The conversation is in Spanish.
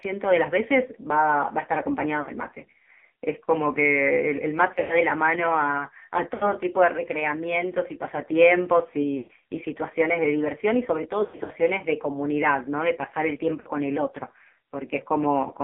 de las veces va, va a estar acompañado del mate. Es como que el, el mate va de la mano a, a todo tipo de recreamientos y pasatiempos y, y situaciones de diversión y sobre todo situaciones de comunidad, ¿no? De pasar el tiempo con el otro, porque es como, como